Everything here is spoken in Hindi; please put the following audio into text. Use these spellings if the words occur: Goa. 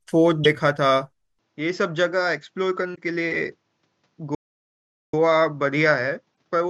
फोर्ट देखा था ये सब जगह एक्सप्लोर करने के लिए गोवा बढ़िया है पर वो साउथ में है